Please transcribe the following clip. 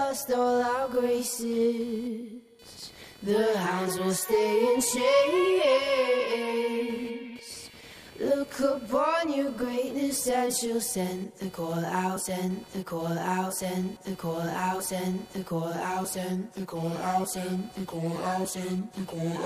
lost all our graces. The hounds will stay in chains. Look upon your greatness and she'll send the call out, send the call out, send the call out, send the call out, send the call out, send the call out, send the call